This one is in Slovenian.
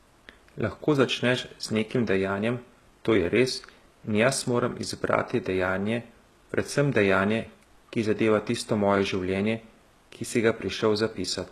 Lahko začneš z nekim dejanjem, to je res, in jaz moram izbrati dejanje, predvsem dejanje, ki zadeva tisto moje življenje, ki si ga prišel zapisat.